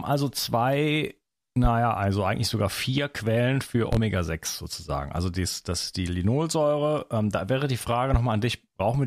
also zwei, naja, also eigentlich sogar vier Quellen für Omega-6 sozusagen. Also dies, das, die Linolsäure, ähm, da wäre die Frage nochmal an dich, brauchen wir